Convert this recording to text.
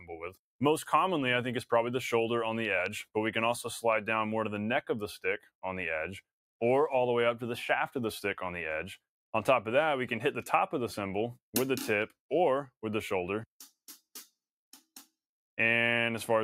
cymbal with. Most commonly, I think, is probably the shoulder on the edge, but we can also slide down more to the neck of the stick on the edge or all the way up to the shaft of the stick on the edge. On top of that, we can hit the top of the cymbal with the tip or with the shoulder. And as far